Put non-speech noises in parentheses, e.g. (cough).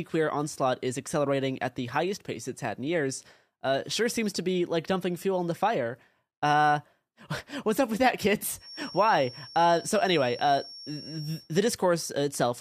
anti-queer onslaught is accelerating at the highest pace it's had in years, uh, sure seems to be like dumping fuel on the fire. Uh, (laughs) what's up with that, kids? Why? Uh, so anyway, uh, th- the discourse itself